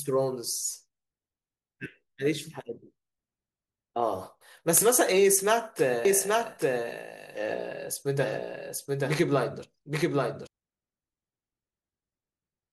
ثرونز ماليش في الحاجات دي اه بس مثلا ايه سمعت آه، آه، اسمه إيه ده بيكي بلايندر